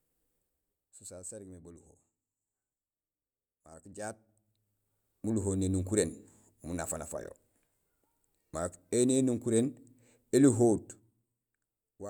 so sasé sarégmé baluho marok jaat muluho nénukuréén munafa nafa yo marok éni énukuréén éluhohut